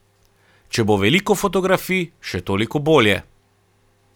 Če bo veliko fotografij, še toliko bolje.